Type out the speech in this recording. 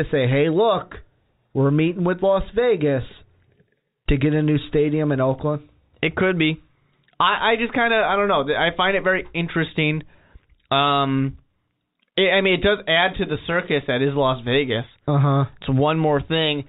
say, hey, look, we're meeting with Las Vegas to get a new stadium in Oakland? It could be. I, I just kind of I don't know. I find it very interesting. Um, it, I mean, it does add to the circus that is Las Vegas. Uh huh. It's one more thing,